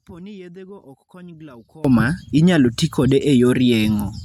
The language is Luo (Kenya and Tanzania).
Kapo ni yedhego ok kony glaucoma, inyalo ti kode e yor yeng'o.